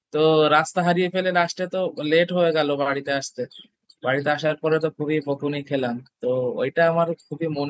তো রাস্তা হারিয়ে ফেলে লাস্টে তো লেট হয়ে গেল বাড়িতে আসতে বাড়িতে আসার পরে তো খুবই বকুনি খেলাম তো ওইটা আমার খুবই মনে